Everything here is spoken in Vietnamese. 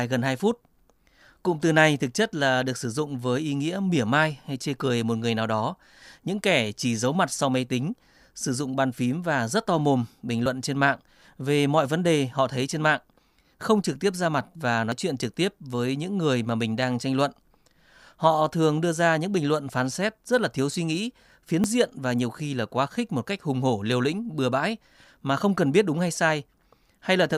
gần 2 phút. Cụm từ này thực chất là được sử dụng với ý nghĩa mỉa mai hay chê cười một người nào đó, những kẻ chỉ giấu mặt sau máy tính, sử dụng bàn phím và rất to mồm bình luận trên mạng về mọi vấn đề họ thấy trên mạng, không trực tiếp ra mặt và nói chuyện trực tiếp với những người mà mình đang tranh luận. Họ thường đưa ra những bình luận phán xét rất là thiếu suy nghĩ, phiến diện và nhiều khi là quá khích một cách hùng hổ liều lĩnh, bừa bãi mà không cần biết đúng hay sai, hay là thậm